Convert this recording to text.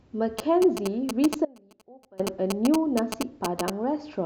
Mackenzie recently opened a new Nasi Padang restaurant